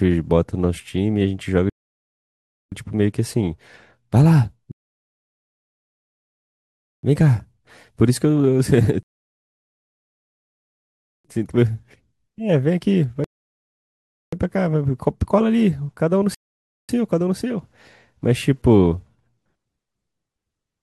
bota o nosso time e a gente joga, tipo, meio que assim, vai lá, vem cá. Por isso que eu, eu sinto. É, vem aqui, vai pra cá, vai, co- cola ali, cada um no seu, cada um no seu. Mas, tipo,